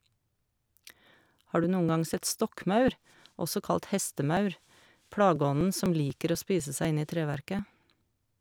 Har du noen gang sett stokkmaur, også kalt hestemaur, plageånden som liker å spise seg inn i treverket?